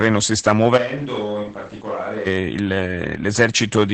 terreno si sta muovendo, in particolare il, l'esercito di